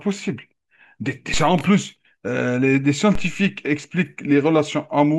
possible. Dé- Déjà, en plus, euh, les, des scientifiques expliquent les relations